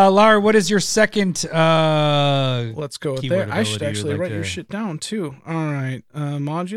Lowery, what is your second? Uh, Let's go with there. I should actually like write your shit down too. All right, uh,